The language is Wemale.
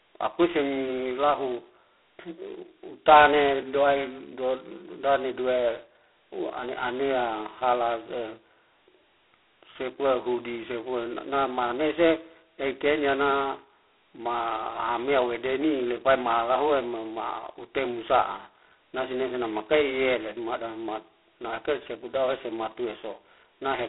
Akuse me ilahu utane dewai dono duwe uane anea hala sepue hudi nam nese eikei niana ma hamea wedeni nepai ma lahue mema uteni musa'a, naise nasi nama ke'e lemat damat na ene sepu dawesi matue so na